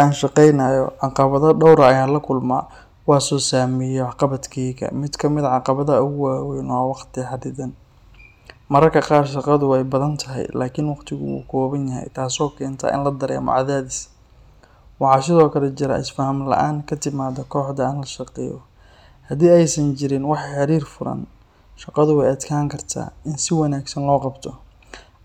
aan shaqaynayo, caqabado dhowr ah ayaan la kulmaa kuwaas oo saameeya waxqabadkayga. Mid ka mid ah caqabadaha ugu waaweyn waa waqti xaddidan. Mararka qaar shaqadu waa badan tahay, laakiin waqtigu wuu kooban yahay, taasoo keenta in la dareemo cadaadis. Waxaa sidoo kale jira isfaham la’aan ka timaadda kooxda aan la shaqeeyo. Haddii aysan jirin wada xiriir furan, shaqadu way adkaan kartaa in si wanaagsan loo qabto.